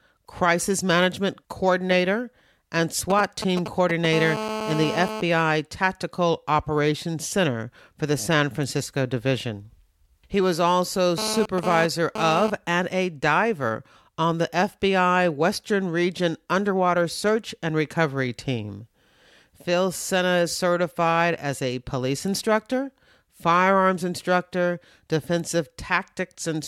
crisis management coordinator and SWAT team coordinator in the FBI Tactical Operations Center for the San Francisco Division. He was also supervisor of and a diver on the FBI Western Region Underwater Search and Recovery Team. Phil Sena is certified as a police instructor, firearms instructor, defensive tactics